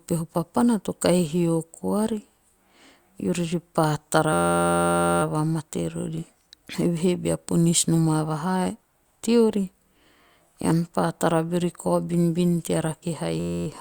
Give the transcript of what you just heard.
meho papana to kahi hio kaari. eari epaa tara vamate rori. Eve he bea ponis noma vahaa teori. ean pa tara beori kao binbin tea rake haihai.